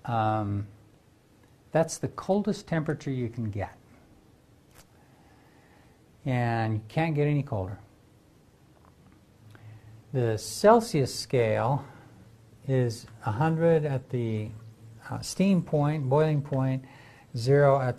um, that's the coldest temperature you can get. And you can't get any colder. The Celsius scale is 100 at the uh, steam point, boiling point, 0 at